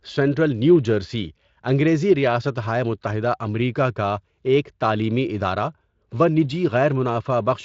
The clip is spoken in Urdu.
سینٹرل نیو جرسی انگریزی ریاست ہائے متحدہ امریکا کا ایک تعلیمی ادارہ و نجی غیر منافع بخش